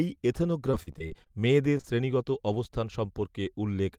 এই এথনোগ্রাফিতে মেয়েদের শ্রেণিগত অবস্থান সম্পর্কে উল্লেখ